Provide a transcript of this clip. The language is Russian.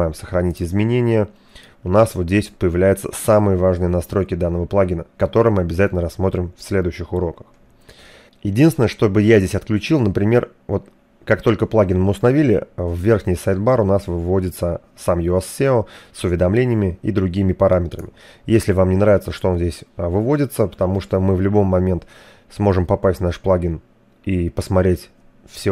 «Сохранить изменения», у нас вот здесь появляются самые важные настройки данного плагина, которые мы обязательно рассмотрим в следующих уроках. Единственное, что бы я здесь отключил, например, вот как только плагин мы установили, в верхний сайдбар у нас выводится сам US SEO с уведомлениями и другими параметрами. Если вам не нравится, что он здесь а, выводится, потому что мы в любом момент сможем попасть в наш плагин и посмотреть все